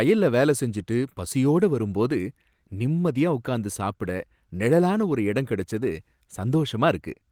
வயல்ல வேலை செஞ்சிட்டு பசியோட வரும்போது, நிம்மதியா உட்கார்ந்து சாப்பிட நிழலான ஒரு இடம் கிடச்சது சந்தோஷமா இருக்கு.